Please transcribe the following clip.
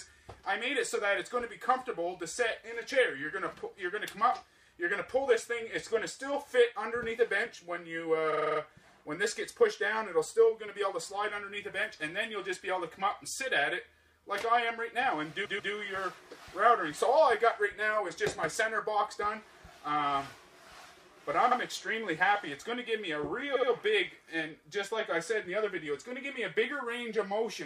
I made it so that it's going to be comfortable to set in a chair. You're going to, put, you're going to come up you're going to pull this thing. It's going to still fit underneath a bench when you uh, when this gets pushed down. It'll still going to be able to slide underneath a bench, and then you'll just be able to come up and sit at it like I am right now and do your routering. So all I got right now is just my center box done. Um, but I'm extremely happy. It's going to give me a real big, and just like I said in the other video, it's going to give me a bigger range of motion